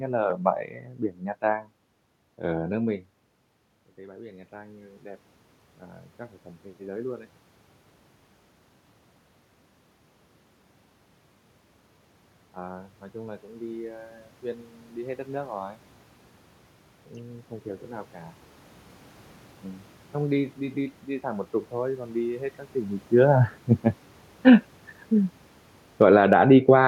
nhất là bãi biển Nha Trang ở nước mình tôi thấy bãi biển Nha Trang đẹp à, chắc phải tầm thế giới luôn đấy à, nói chung là cũng đi uh, xuyên đi hết đất nước rồi cũng không thiếu chỗ nào cả ừ. không đi đi đi đi thẳng một trục thôi còn đi hết các tỉnh thì chưa gọi là đã đi qua